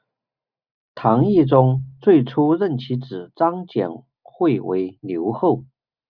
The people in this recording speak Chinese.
唐懿宗最初任其子张简会为留后。